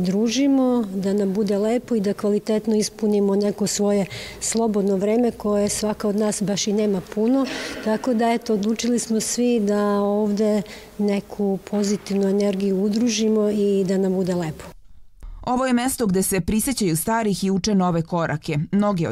družimo, da nam bude lepo i da kvalitetno ispunimo neko svoje slobodno vreme koje svaka od nas baš i nema puno. Tako da, eto, odlučili smo svi da ovde neku pozitivnu energiju udružimo i da nam bude lepo. Ovo je mesto gde se prisećaju starih i uče nove korake. Mnoge